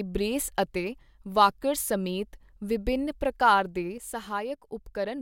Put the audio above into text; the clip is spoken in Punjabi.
ਬ੍ਰੇਸ ਅਤੇ ਵਾਕਰਸ ਸਮੇਤ ਵਿਭਿੰਨਿ ਪ੍ਰਕਾਰ ਦੇ ਸਹਾਇਕ ਉਪਕਰਨ